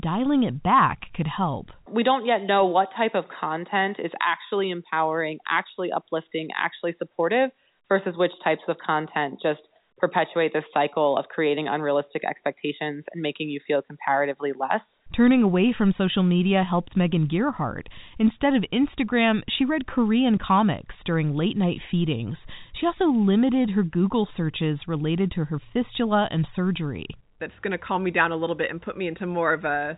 dialing it back could help. We don't yet know what type of content is actually empowering, actually uplifting, actually supportive versus which types of content just perpetuate this cycle of creating unrealistic expectations and making you feel comparatively less. Turning away from social media helped Megan Gearhart. Instead of Instagram, she read Korean comics during late night feedings. She also limited her Google searches related to her fistula and surgery that's going to calm me down a little bit and put me into more of a